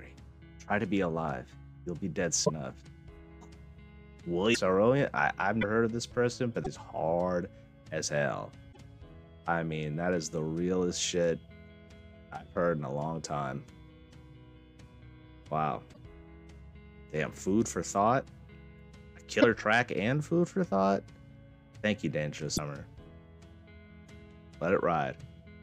Try to be alive. You'll be dead soon enough. William Saroyan, I, I've heard of this person, but is hard as hell. I mean, that is the realest shit I've heard in a long time. Wow. Damn, food for thought? A killer track and food for thought? Thank you, Dangerous Summer. Let it ride.